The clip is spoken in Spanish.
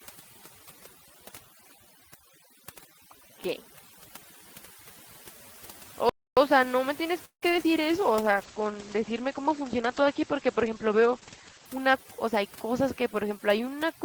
¿Qué? O sea, no me tienes que decir eso, o sea, con decirme cómo funciona todo aquí, porque, por ejemplo, veo una, o sea, hay cosas que, por ejemplo, hay una cosa